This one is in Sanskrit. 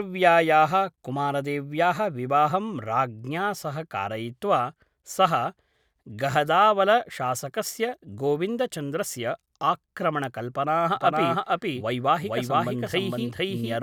भ्रातृव्यायाः कुमारदेव्याः विवाहं राज्ञा सह कारयित्वा सः गहदावलशासकस्य गोविन्दचन्द्रस्य आक्रमणकल्पनाः अपि वैवाहिकसम्बन्धैः